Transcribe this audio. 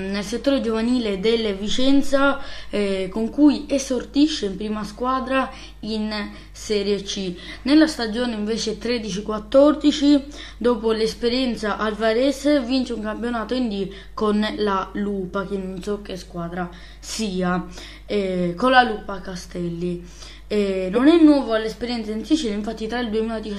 nel settore giovanile del Vicenza eh, con cui esortisce in prima squadra in Serie C. Nella stagione invece 13-14, dopo l'esperienza al Varese, vince un campionato in D con la Lupa, che non so che squadra sia, eh, con la Lupa Castelli. E non è nuovo all'esperienza in Sicilia, infatti tra il 2017